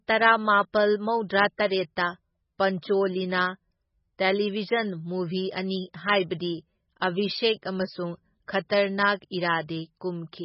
ꯇꯔꯥꯃꯥꯄꯜ ꯃꯧꯗ꯭ꯔꯥ ꯇꯔꯦꯠꯇ ꯄꯟꯆꯣꯂꯤꯅ ꯇꯦꯂꯤꯚꯤꯖꯟ ꯃꯨꯚꯤ ꯑꯅꯤ ꯍꯥꯢꯕꯗꯤ ꯑꯚꯤꯁꯦꯛ ꯑꯃꯁꯨꯡ ꯈꯇꯔꯅꯥꯛ ꯏꯔꯥꯗꯦ ꯀꯨꯝꯈꯤ꯫